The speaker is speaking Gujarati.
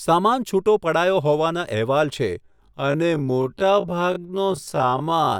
સામાન છુટો પડાયો હોવાના અહેવાલ છે અને મોટાભાગનો સામાન